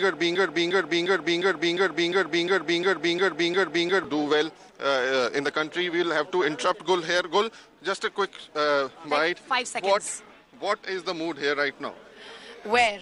do well uh, in the country. We will have to interrupt Gul here. Gul, just a quick uh, bite. Five seconds. What what is the mood here right now? Where?